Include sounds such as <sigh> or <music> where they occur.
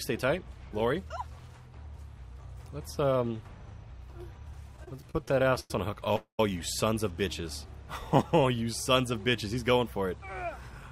stay tight. Laurie. Let's um Let's put that ass on a hook. Oh you sons of bitches. <laughs> Oh you sons of bitches. He's going for it.